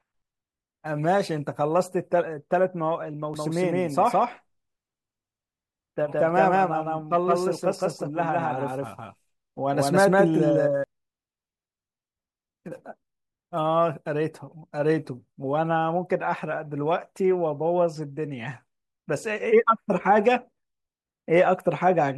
آه، ماشي انت خلصت الثلاث مو... الموسمين صح طب تمام انا مخلص القصة كلها انا عارفها وانا سمعت ال... اه قريته قريته وانا ممكن احرق دلوقتي وابوظ الدنيا بس ايه إيه اكتر حاجة ايه اكتر حاجة